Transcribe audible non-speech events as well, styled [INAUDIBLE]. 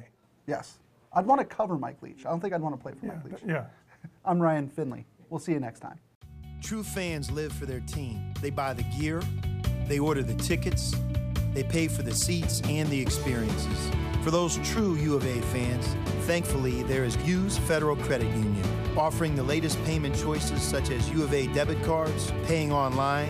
Yes. I'd want to cover Mike Leach. I don't think I'd want to play for yeah, Mike Leach. Yeah. [LAUGHS] I'm Ryan Finley. We'll see you next time. True fans live for their team. They buy the gear, they order the tickets, they pay for the seats and the experiences. For those true U of A fans, thankfully there is Hughes Federal Credit Union, offering the latest payment choices such as U of A debit cards, paying online,